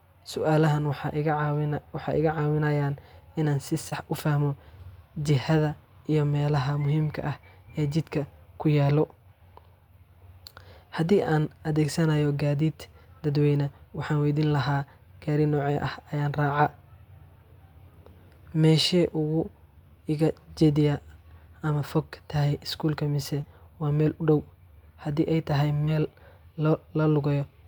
Sualahan waxa iga wacinaayan ina si saax ufahmo jihada iyo melaha muhimka ah e jidka kuyaalo. Hadi an adegsanayo Gadhid dad weyna waxan weydin laha Gari noce ah ayan raca meshe ugu jidya ama fogtahay Skuulka mise wa meel u daw hadi ay tahay meel lalugeeyo